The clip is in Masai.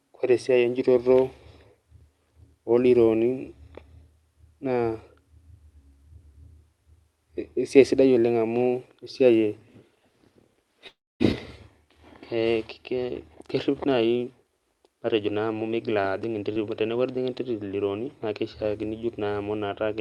Koree esiai enjutoto oldironi na esiaia sidai oleng amu esiai kerip nai matejo migil ajing enterit kake teneaku etijinga enterit ildirooni na kishaa pijut metaa